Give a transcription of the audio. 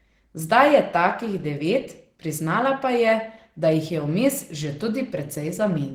Zdaj je takih devet, priznala pa je, da jih je vmes že tudi precej zamenjala.